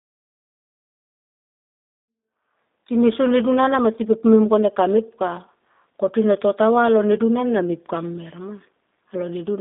Ko siam anga to vatono time so ne dun ana mo time mung kone kamepka. Ko tito ta va molo ne dun ana mepka mer ma alo ne dun